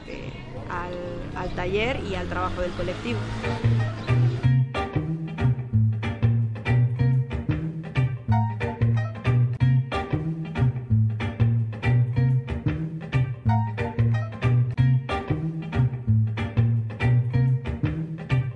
al taller y al trabajo del colectivo.